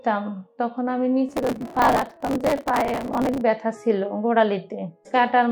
উঠতাম তখন আমি নিচে পা রাখতাম যে পায়ে অনেক ব্যথা ছিল গোড়ালিতে কাটার